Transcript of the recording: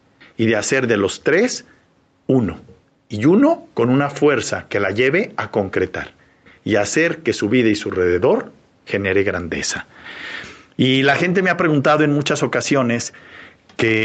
y de hacer de los tres uno y uno con una fuerza que la lleve a concretar y hacer que su vida y su alrededor genere grandeza. Y la gente me ha preguntado en muchas ocasiones que